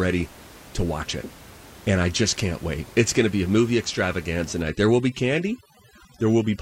ready to watch it, and I just can't wait. It's going to be a movie extravaganza night. There will be candy, there will be